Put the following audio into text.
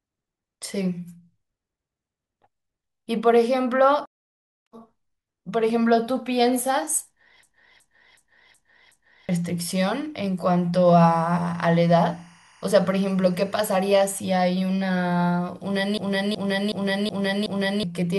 Sí. Y por ejemplo, por ejemplo, ¿tú piensas restricción en cuanto a, a la edad? O sea, por ejemplo, ¿qué pasaría si hay una, una que